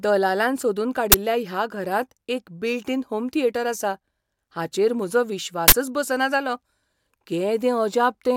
दलालान सोदून काडिल्ल्या ह्या घरांत एक बील्ट इन होम थियेटर आसा हाचेर म्हजो विश्वासच बसना जालो. केदें अजाप